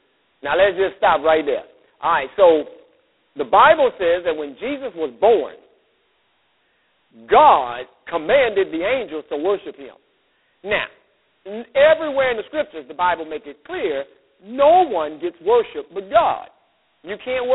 Now let's just stop right there. All right, so the Bible says that when Jesus was born, God commanded the angels to worship him. Now, everywhere in the scriptures, the Bible make it clear, no one gets worship but God. You can't